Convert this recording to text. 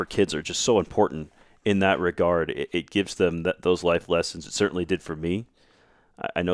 kids are just so important in that regard. It, it gives them that, those life lessons. It certainly did for me. I, I know